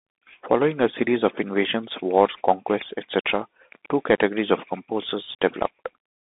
Following a series of invasions, wars, conquests, etc., two categories of composers developed.